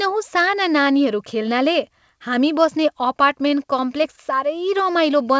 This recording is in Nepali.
दिनहुँ साना नानीहरू खेल्नाले हामी बस्ने अपार्टमेन्ट कम्प्लेक्स सारै रमाइलो